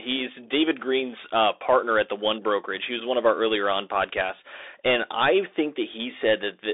he's David Greene's uh, partner at the One Brokerage. He was one of our earlier on podcasts, and I think that he said that the,